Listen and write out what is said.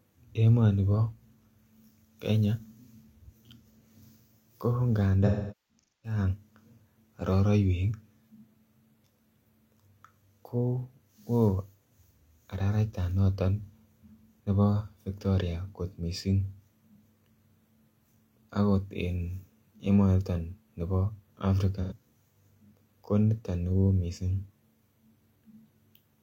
Emonibo Kenya ko nganda chang' araraiwek ko oo araratan noton nebo victoria kot mising' akot en emonoton nebo afrika ko noton ne oo mising'